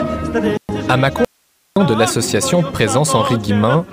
À Mâcon, de l'association Présence Henri Guimain